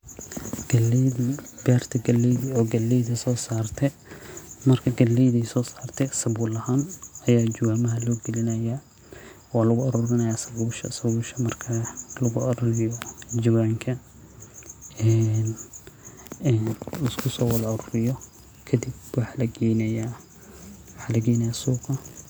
waa in uu yahay mid u qalma dhanka dhaqaalaha, taas oo lagu caddeeyo in uusan awoodin in uu iskii wax u barto iyada oo la tixraacayo dakhliga qoyska. Waxaa kaloo muhiim ah in ardaygu muujiyo rabitaan waxbarasho oo dhab ah iyo inuu leeyahay qorshe cad oo uu doonayo inuu ku gaaro aqoon sare. Intaa waxaa dheer, ardayga waa in uu yahay qof aan horay u helin deeq ama amaah kale oo uu wali bixinayo. Waxaa laga yaabaa in shuruudo kale lagu daro sida in ardayga uu buuxiyo foomamka codsiga si sax ah iyo in uu bixiyo dhammaan dokumentiyada la rabo sida shahaadooyin, warqado caddeynaya xaaladdiisa